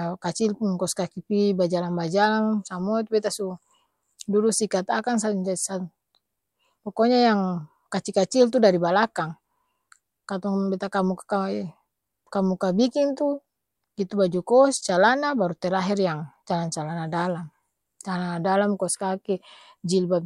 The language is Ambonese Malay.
kacil pung kos kaki pi bajalang-bajalang, samua itu beta su dudu sikat akang san ja s poko nya yang kacil-kacil tu dari balakang, katong beta kamuka e, kamuka biking tu, itu baju kos, calana, baru terahir yang calana-calana dalang, calana dalang, kos kaki, jilbab-jilbab